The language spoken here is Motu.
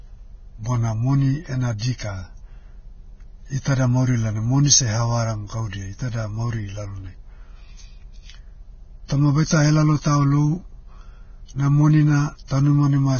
bona moni ena dika, itada mauri lalna moni seh havaram gaudia iteda mauri lalonai. Toma baita helalo tao lou, na moni na, taunimanima